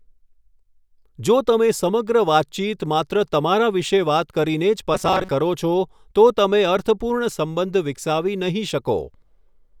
જો તમે સમગ્ર વાતચીત માત્ર તમારા વિશે વાત કરીને જ પસાર કરો છો, તો તમે અર્થપૂર્ણ સંબંધ વિકસાવી નહીં શકો.